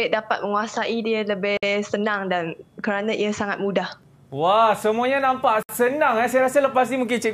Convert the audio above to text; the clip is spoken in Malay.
dapat menguasai dia lebih senang dan kerana ia sangat mudah. Wah, semuanya nampak senang. Eh. Saya rasa lepas ni mungkin Cikgu